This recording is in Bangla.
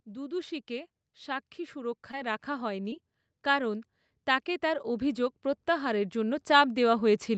দুদুশিকে সাক্ষী সুরক্ষায় রাখা হয়নি, কারণ তাকে তার অভিযোগ প্রত্যাহারের জন্য চাপ দেওয়া হয়েছিল।